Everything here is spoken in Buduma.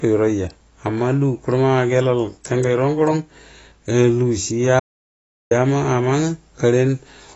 few ray ya, wafe lukangai yo neu few rai ya, wafe lugu kurama a gelal kangay wrong go ran lugushi ama ama nawe kare